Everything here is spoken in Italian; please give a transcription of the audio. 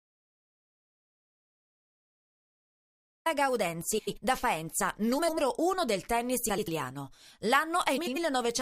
sarebbe Gaudenzi, da Faenza, numero uno del tennis italiano. L'anno è il